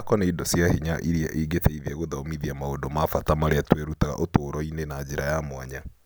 ni indo cia hinya iria ingiteithia gũthomithia maũndũ ma bata maria tuirutaga ũtũroini na njira ya mwanya.